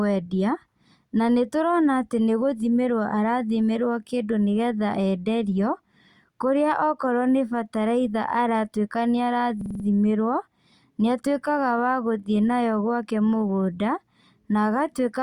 mwendia, na nĩtũrona atĩ nĩgũthimĩrwo arathimĩrwo kĩndũ nĩgetha enderio, kũrĩa okorwo nĩ bataraitha aratuĩka nĩarathimĩrwo, nĩatuĩkaga wa gũthiĩ nayo gwake mũgũnda, na agatuĩka